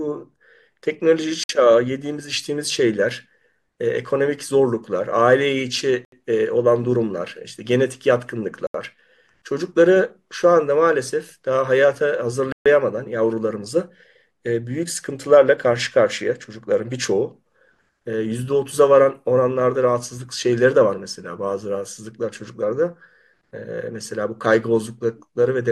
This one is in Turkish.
bu teknoloji çağı, yediğimiz içtiğimiz şeyler, e, ekonomik zorluklar, aile içi e, olan durumlar, işte genetik yatkınlıklar. Çocukları şu anda maalesef daha hayata hazırlayamadan yavrularımızı e, büyük sıkıntılarla karşı karşıya çocukların birçoğu. E, yüzde otuz'a varan oranlarda rahatsızlık şeyleri de var mesela bazı rahatsızlıklar çocuklarda. E, mesela bu kaygı bozuklukları ve